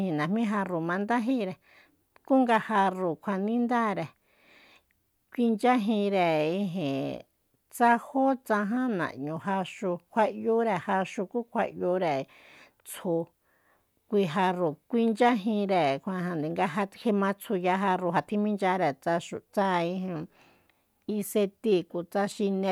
najmi jarru mandajíre ku nga jarru kjuanindare minchyajinre tsa jó tsa jan nan'ñu jaxúu kjua 'yure jaxu ku kjua 'yure tsju kui jarru kuinchyajinre kuajande nga ja kjimatsuya jarru ja tjiminchyare tsa xu tsa ijin isetíi ku tsa xine